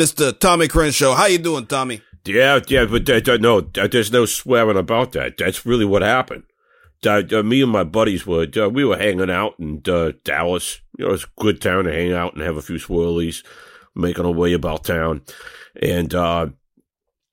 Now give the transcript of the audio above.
Mr. Tommy Crenshaw, how you doing, Tommy? Yeah, yeah, but uh, no, there's no swearing about that. That's really what happened. Uh, me and my buddies were uh, we were hanging out in uh, Dallas. You know, it's a good town to hang out and have a few swirlies, making our way about town, and uh,